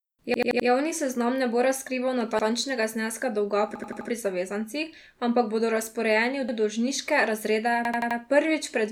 Javni seznam ne bo razkrival natančnega zneska dolga pri zavezancih, ampak bodo razporejeni v dolžniške razrede, prvič